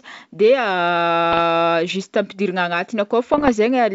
de juste ampidirina agnatiny akao fogna zegny